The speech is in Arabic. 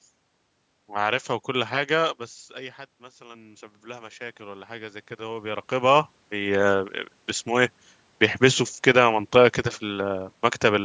هو عارفها وكل حاجة بس أي حد مثلا سبب لها مشاكل ولا حاجة زي كده هو بيراقبها بي... اسمه ايه بيحبسه في كده منطقة كده في ال- مكتب